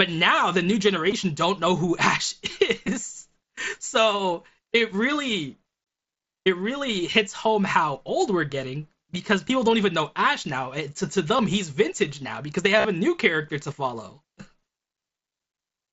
but now the new generation don't know who Ash is. So it really it really hits home how old we're getting because people don't even know Ash now. It, to, to them, he's vintage now because they have a new character to follow.